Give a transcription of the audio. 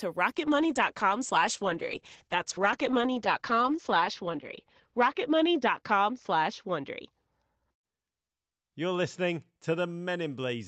to rocketmoney.com slash Wondery. That's rocketmoney.com slash Wondery. rocketmoney.com slash Wondery. You're listening to the Men in Blazers